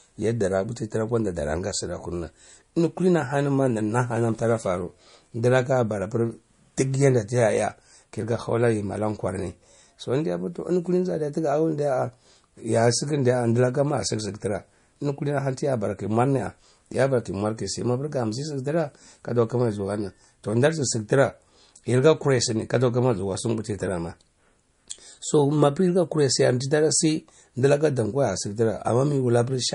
Anti yi tara knamda daranga sdarna ini kulini ehani ma nr naha nam tara faru dlaka ar bara apr dk yanda tiya aya kiyi ika hanla yimi la nkwar so ni ndai pr tou ini zadiya tgawulni ndya ask andla ka asiya sk tra ini kuliniahani tiya bara kiyi mwarniya ya bara kiyi mwar kiyisi mapr kambzi sunwa sk tra kaka kama zuwa mwarna ton ndar sk tra yi lka kurai sini kwataku kama nsi nwa puti trama so mapri yika kurai matiyi tara si ndlaka tum kuwa a sk tra amma miyi wula apr sha